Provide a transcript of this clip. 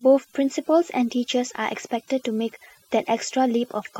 both principals and teachers are expected to make that extra leap of